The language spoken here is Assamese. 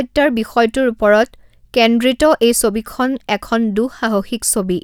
বিষয়টোৰ ওপৰত কেন্দ্ৰিত এই ছবিখন এখন দুঃসাহসিক ছবি।